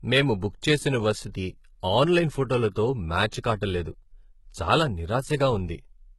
మేము బుక్ చేసిన వసతి ఆన్లైన్ ఫోటోలతో మ్యాచ్ కాటల్లేదు, చాలా నిరాశగా ఉంది.